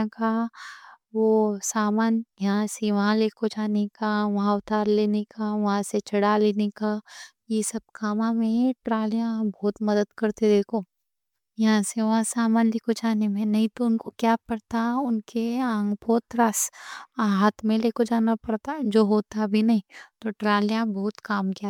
وہ سامان یہاں سے وہاں لے کو جانے کا۔ وہاں اٹھا لینے کا، وہاں سیشڈا لینے کا، یہ سب کاماں میں ٹرالیاں بہت مدد کرتے؛ دیکھو ایہاں سے واہاں سامان لے کی جانے میں، نئیں تو اُن کا ملا خوشٹا۔ اُن کے مشروچی پورا ہاتھ میں لے کی جانا پڑتا۔ جو ہوتا بھی نہیں تو ٹرالیاں بہت کام